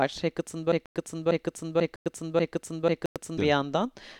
var. Hackett'ın böyle bir yandan.